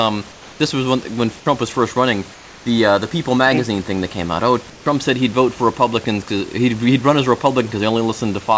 um this was when when Trump was first running the uh, the People magazine thing that came out. Oh, Trump said he'd vote for Republicans because he'd he'd run as a Republican because he only listened to Fox